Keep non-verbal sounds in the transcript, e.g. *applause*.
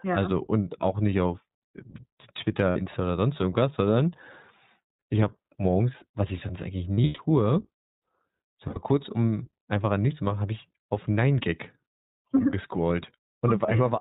Ja. Also und auch nicht auf äh, Twitter, Insta oder sonst irgendwas, sondern ich habe morgens, was ich sonst eigentlich nie tue, so kurz, um einfach an nichts zu machen, habe ich auf Nein-Gag *laughs* rumgescrollt. Und okay. auf einmal war